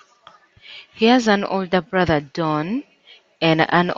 He has an older brother, Don, and an